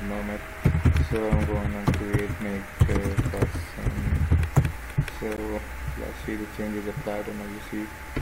moment so I'm going to create make uh, so let's see the changes applied and as you see